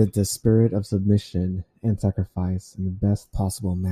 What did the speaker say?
this spirit of submission and sacrifice in the best possible manner.